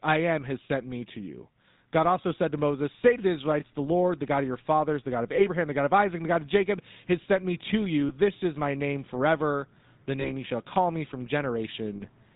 I am has sent me to you. God also said to Moses, Say to the Israelites, The Lord, the God of your fathers, the God of Abraham, the God of Isaac, the God of Jacob, has sent me to you. This is my name forever, the name you shall call me from generation